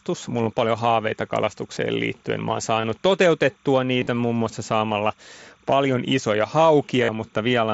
Mulla on paljon haaveita kalastukseen liittyen. Mä oon saanut toteutettua niitä muun muassa saamalla paljon isoja haukia, mutta vielä